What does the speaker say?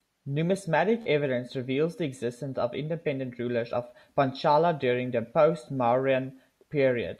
Numismatic evidence reveals the existence of independent rulers of Panchala during the post-Mauryan period.